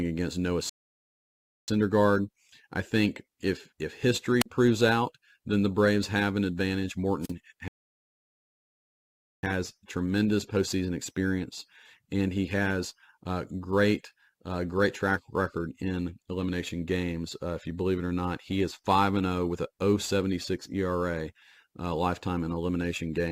against Noah Syndergaard. I think if if history proves out, then the Braves have an advantage. Morton has tremendous postseason experience, and he has a great uh, great track record in elimination games. Uh, if you believe it or not, he is five and zero oh with a oh seventy six ERA uh, lifetime in elimination games.